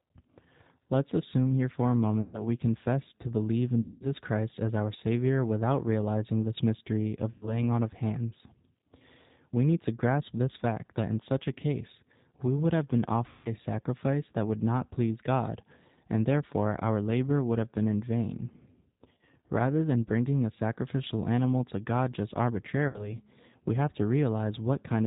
Let's assume here for a moment we confess to believe in Jesus Christ as our Savior without realizing this mystery of on of hands. We need to grasp this fact that in such a case, we would have been offered a sacrifice that would not please God, and therefore our labor would have been in vain. Rather than bringing a sacrificial animal to God just arbitrarily, we have to realize what kind